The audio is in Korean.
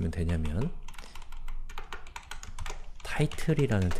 되냐면 타이틀이라는